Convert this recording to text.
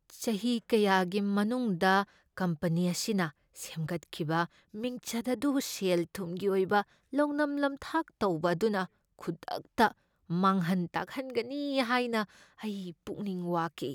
ꯆꯍꯤ ꯀꯌꯥꯒꯤ ꯃꯅꯨꯡꯗ ꯀꯝꯄꯅꯤ ꯑꯁꯤꯅ ꯁꯦꯝꯒꯠꯈꯤꯕ ꯃꯤꯡꯆꯠ ꯑꯗꯨ ꯁꯦꯜ ꯊꯨꯝꯒꯤ ꯑꯣꯏꯕ ꯂꯧꯅꯝ ꯅꯝꯊꯥꯛ ꯇꯧꯕ ꯑꯗꯨꯅ ꯈꯨꯗꯛꯇ ꯃꯥꯡꯍꯟ ꯇꯥꯛꯍꯟꯒꯅꯤ ꯍꯥꯏꯅ ꯑꯩ ꯄꯨꯛꯅꯤꯡ ꯋꯥꯈꯤ꯫